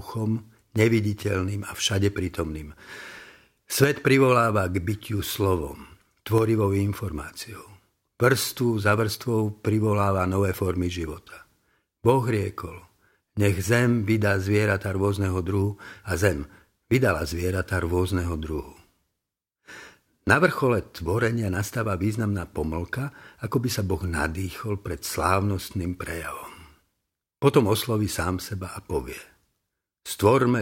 duchom, neviditeľným a všade prítomným. Svet privoláva k bytiu slovom, tvorivou informáciou. Vrstvu za vrstvou privoláva nové formy života. Boh riekol, nech zem vydá zvieratá rôzneho druhu a zem vydala zvieratá rôzneho druhu. Na vrchole tvorenia nastáva významná pomlka, ako by sa Boh nadýchol pred slávnostným prejavom. Potom osloví sám seba a povie Stvorme